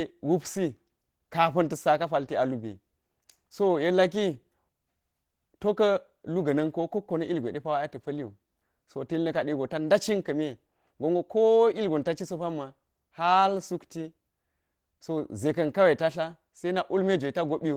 wupsi kapa̱n tas saka pa̱lti a lubi, so yella̱ki toka̱ luga̱nna̱n paliwu, to ta̱yil na ka̱diwu ta̱ da̱nan ka̱ me, gonwo ko ilgon ta̱ciso pa̱nma̱ har sukti, sozeka̱n kawai ta ta, sai na̱k wul me gwe ta gopiu,